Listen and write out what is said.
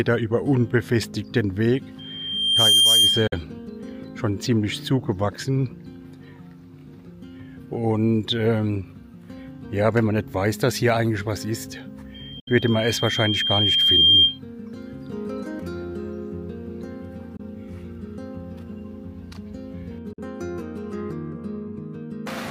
über unbefestigten Weg, teilweise schon ziemlich zugewachsen. Und ähm, ja, wenn man nicht weiß, dass hier eigentlich was ist, würde man es wahrscheinlich gar nicht finden.